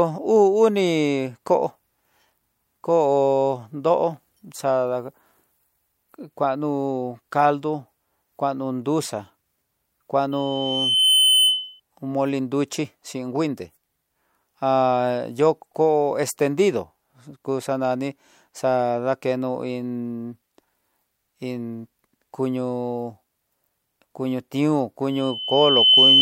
uu uni koo, koo ndo xa kuanó caldo kuano duxa kuano moli nruxhi xhin nguide ha yoko estendido kuxa nani xakeno iin iin koño tion kuño kolo, kuño